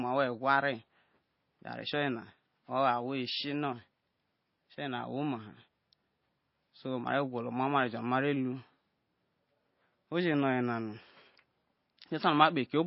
mu egware, oware otrogree or mus allwo ekie na owo ma ha, so mare gwolo omamọ oware no mere cu oje nooyena no a te ta no ma kpo eki